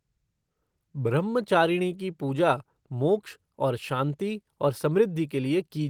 ब्रह्मचारिणी की पूजा मोक्ष और शांति और समृद्धि के लिए की